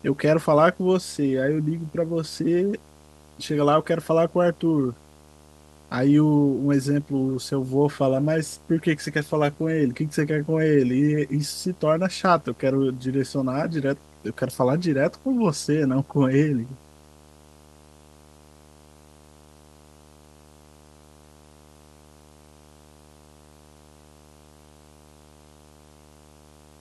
eu quero falar com você, aí eu ligo para você, chega lá, eu quero falar com o Arthur. Aí o, um exemplo, o seu avô fala, mas por que que você quer falar com ele? O que que você quer com ele? E isso se torna chato. Eu quero direcionar direto, eu quero falar direto com você, não com ele.